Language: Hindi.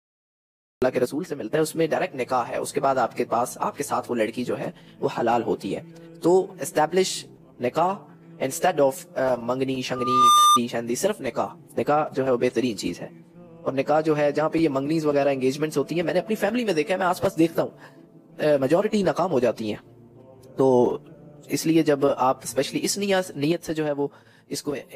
अल्लाह के रसूल से मिलता है उसमें डायरेक्ट निकाह है उसके बाद आपके पास आपके साथ वो लड़की जो है वो हलाल होती है तो एस्टेब्लिश निका इंस्टेड ऑफ मंगनी शंगनी मेहंदी शहंदी सिर्फ निका निका जो है वो बेहतरीन चीज़ है और निका जो है जहाँ पे ये मंगनीज वगैरह एंगेजमेंट्स होती हैं मैंने अपनी फैमिली में देखा है मैं आसपास देखता हूँ मेजोरिटी नाकाम हो जाती हैं तो इसलिए जब आप स्पेशली इस नीयत से जो है वो इसको